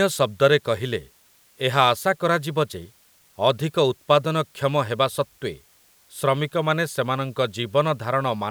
ଶବ୍ଦରେ କହିଲେ, ଏହା ଆଶା କରାଯିବ ଯେ ଅଧିକ ଉତ୍ପାଦନକ୍ଷମ ହେବା ସତ୍ତ୍ୱେ ଶ୍ରମିକମାନେ ସେମାନଙ୍କ ଜୀବନଧାରଣ